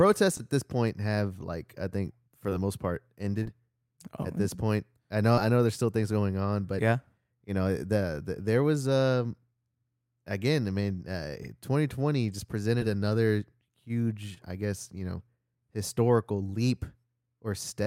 protests at this point have like I think for the most part ended oh, at this point. I know I know there's still things going on, but yeah, you know the, the there was um again I mean uh, 2020 just presented another huge I guess you know historical leap or step